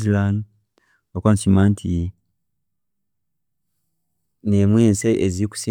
Switzerland habwokuba nti kimanya nti niyo nemwe ensi ezikusinga